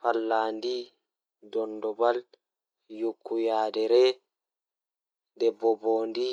Woodi dondobal, woodi domburu, woodi debbo bondi,